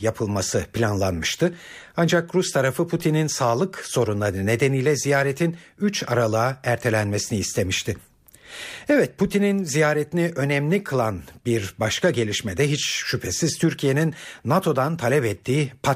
yapılması planlanmıştı. Ancak Rus tarafı Putin'in sağlık sorunları nedeniyle ziyaretin 3 Aralık'a ertelenmesini istemişti. Evet Putin'in ziyaretini önemli kılan bir başka gelişme de hiç şüphesiz Türkiye'nin NATO'dan talep ettiği